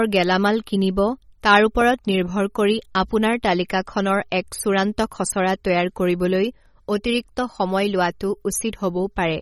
গেলামাল কিনিব তাৰ ওপৰত নিৰ্ভৰ কৰি আপোনাৰ তালিকাখনৰ এক চূড়ান্ত খচৰা তৈয়াৰ কৰিবলৈ অতিৰিক্ত সময় লোৱাটো উচিত হ'বও পাৰে।